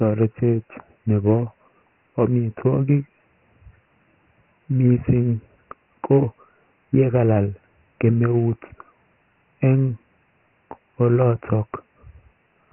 toretet nebo amitwogik mising ko yekalal kemeut eng olotok.